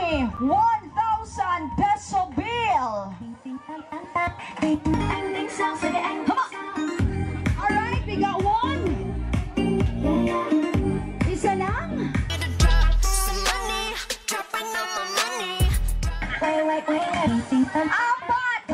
me 1,000 peso bill! Come on! Alright, we got one! Isa lang? Wait, wait, wait. Apat!